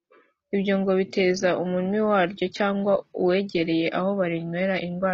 Ibyo ngo biteza umunywi waryo cyangwa uwegereye aho barinywa indwara